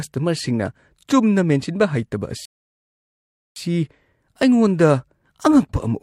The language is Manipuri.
ꯀꯁꯇꯃꯔꯁꯤꯡꯅ ꯆꯨꯝꯅ ꯃꯦꯟꯁꯤꯟꯕ ꯍꯩꯇꯕ ꯑꯁꯤ ꯑꯩꯉꯣꯟꯗ ꯑꯉꯛꯄ ꯑꯃ ꯑꯣꯏ ꯫ (ꯒꯦꯁ ꯑꯦꯖꯦꯟꯁꯤꯒꯤ ꯃꯤꯍꯨꯠ)